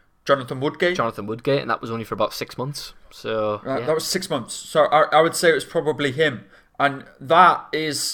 Jonathan Woodgate. Jonathan Woodgate, and that was only for about six months. So yeah. that was six months. So I, I would say it was probably him, and that is